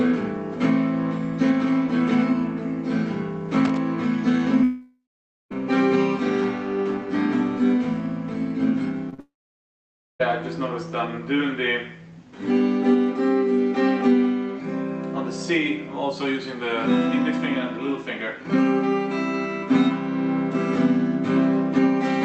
yeah, I just noticed I'm um, doing the on the C. I'm also using the index finger and the little finger.